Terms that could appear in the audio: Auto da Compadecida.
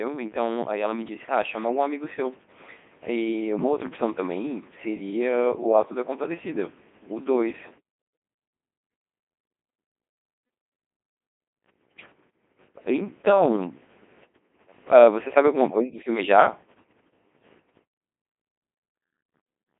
Então, aí ela me disse: "Ah, chama algum amigo seu". E uma outra opção também seria o Auto da Compadecida, o dois Então, ah, você sabe alguma coisa do filme já?